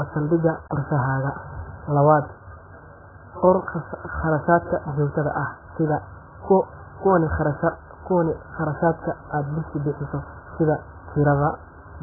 saldhigga qorshahaaga. Qor Kharashaadka Joogtada ahKuwani waa kharashaadka aad bishiiba bixiso, sida:Kirada